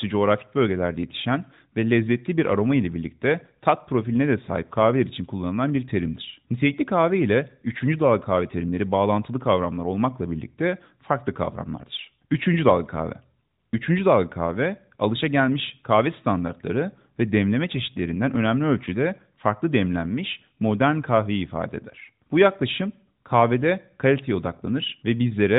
coğrafik bölgelerde yetişen ve lezzetli bir aroma ile birlikte tat profiline de sahip kahveler için kullanılan bir terimdir. Nitelikli kahve ile 3. dalga kahve terimleri bağlantılı kavramlar olmakla birlikte farklı kavramlardır. 3. dalga kahve Üçüncü dalga kahve, alışa gelmiş kahve standartları ve demleme çeşitlerinden önemli ölçüde farklı demlenmiş modern kahveyi ifade eder. Bu yaklaşım Kahvede kaliteye odaklanır ve bizlere